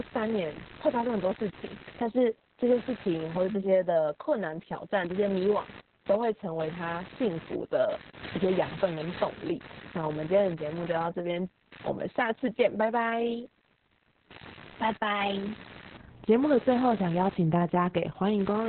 三年会发生很多事情，但是这些事情或者这些的困难挑战、这些迷惘，都会成为他幸福的一些养分跟动力。那我们今天的节目就到这边，我们下次见，拜拜，拜拜。节目的最后，想邀请大家给“欢迎光